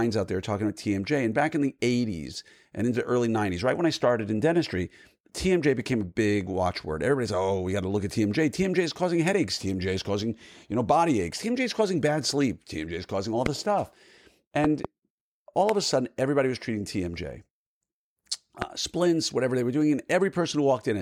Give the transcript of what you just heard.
minds out there talking about TMJ. And back in the 80s and into early 90s, right when I started in dentistry, TMJ became a big watchword. Everybody's, oh, we got to look at TMJ. TMJ is causing headaches. TMJ is causing, you know, body aches. TMJ is causing bad sleep. TMJ is causing all this stuff. And all of a sudden, everybody was treating TMJ uh, splints, whatever they were doing. And every person who walked in